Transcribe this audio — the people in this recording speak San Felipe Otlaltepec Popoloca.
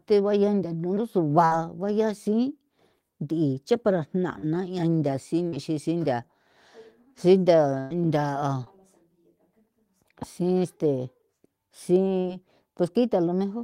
the guaya ba thundusu baa baya si nth'i icha para nja'na yaa ntha sinexi sintha sintha si este pues quítalo mejor